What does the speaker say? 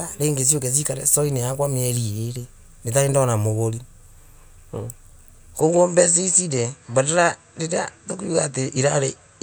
ringi ciuke ciakare stoinay yakwa mieri riri itari ndona muguri. mmh, koguo mbeca ici ray mbadala ya riria atikuga ati irari